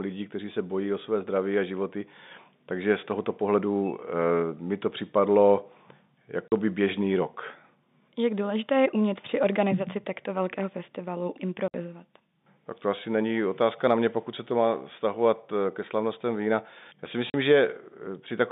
lidí, kteří se bojí o své zdraví a životy. Takže z tohoto pohledu e, mi to připadlo jakoby běžný rok. Jak důležité je umět při organizaci takto velkého festivalu improvizovat? Tak to asi není otázka na mě, pokud se to má stahovat eh, ke slavnostem vína. Já si myslím, že eh, při